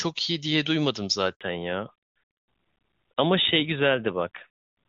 çok iyi diye duymadım zaten ya. Ama şey güzeldi bak.